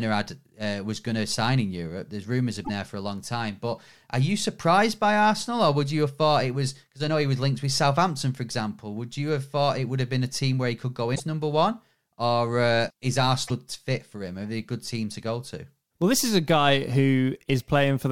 had uh, was going to sign in Europe. There's rumours have there for a long time. But are you surprised by Arsenal, or would you have thought it was? Because I know he was linked with Southampton, for example. Would you have thought it would have been a team where he could go as number one, or uh, is Arsenal good fit for him? Are they a good team to go to? Well, this is a guy who is playing for